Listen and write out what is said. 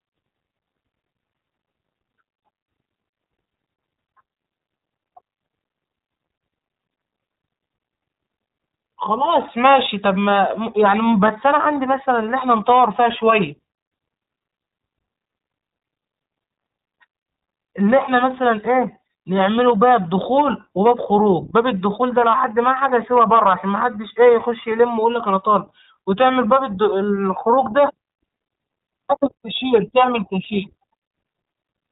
خلاص ماشي طب ما م- يعني بس انا عندي مثلا اللي احنا نطور فيها شوية اللي احنا مثلا ايه نعمله باب دخول وباب خروج باب الدخول ده لو حد معاه حاجة يسيبها بره عشان ما حدش ايه يخش يلم ويقول لك انا طالب وتعمل باب الد... الخروج ده كاشير تعمل كاشير